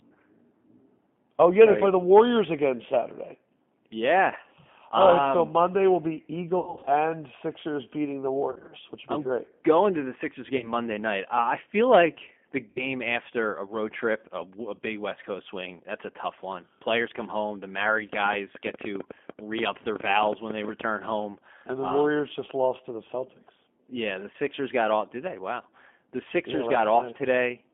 Oh, yeah, Sorry. they play the Warriors again Saturday. Yeah. All right, um, so Monday will be Eagles and Sixers beating the Warriors, which would be I'm great. Going to the Sixers game Monday night. Uh, I feel like the game after a road trip, a, a, big West Coast swing, that's a tough one. Players come home, the married guys get to re up their vows when they return home. And the um, Warriors just lost to the Celtics. Yeah, the Sixers got off. Did they? Wow. The Sixers yeah, got off night. today.